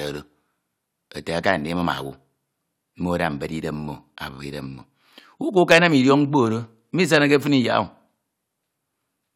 do ete aka ndimum owu, mmo ada mbed idem mmo abiep idem mmo uka ukanam idiok mkpo do. Mmo isanke fin iyak o,